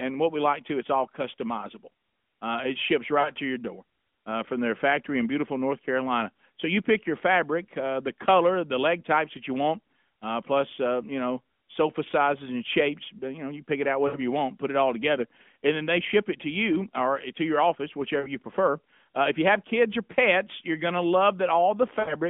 and what we like too, it's all customizable. Uh, it ships right to your door uh, from their factory in beautiful North Carolina. So you pick your fabric, uh, the color, the leg types that you want, uh, plus uh, you know sofa sizes and shapes. You know, you pick it out whatever you want, put it all together, and then they ship it to you or to your office, whichever you prefer. Uh, if you have kids or pets, you're going to love that all the fabrics